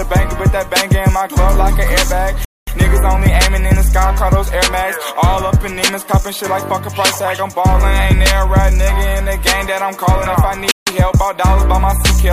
a banger, but that bang in my glove like an airbag. Niggas only aiming in the sky, call those Air Max. All up in Neiman's, copping shit like fucking price tag. I'm ballin', ain't there right nigga in the game that I'm calling. If I need help, I'll dollars by my sick